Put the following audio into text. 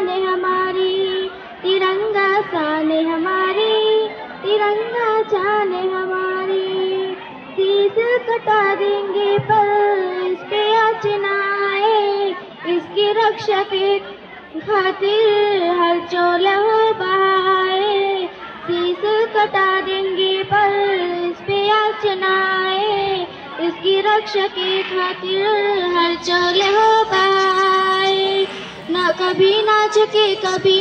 हमारी तिरंगा शान हमारी तिरंगा जान हमारी शीस कटा देंगे पर इस पे अचनाए इसकी रक्षा के खातिर हर चोला बहा की रक्षा की खातिर हर चल हो पाए न कभी ना झके कभी